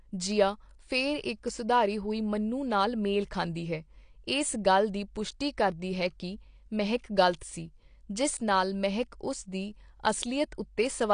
ਜੀਆ ਫਿਰ ਇੱਕ ਸੁਧਾਰੀ ਹੋਈ ਮਨੂ ਨਾਲ ਮੇਲ ਖਾਂਦੀ ਹੈ, ਇਸ ਗੱਲ ਦੀ ਪੁਸ਼ਟੀ ਕਰਦੀ ਹੈ ਕਿ ਮਹਿਕ ਗਲਤ ਸੀ, ਜਿਸ ਨਾਲ ਮਹਿਕ ਉਸ ਦੀ ਅਸਲੀਅਤ ਉੱਤੇ